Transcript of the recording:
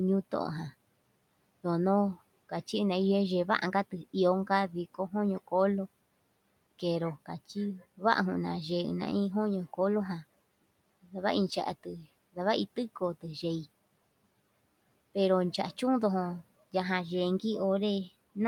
ñuu toján ndono kachi yei nevanka ionka viko njuño kolo kenro kachi va'a njuna yenai koño kolojan ndevai yati, ndavai tikote yei pero chandunku kana yenki onré na